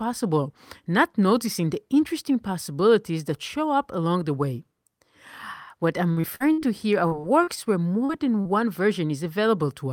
possible, not noticing the interesting possibilities that show up along the way. What I'm referring to here are works where more than one version is available to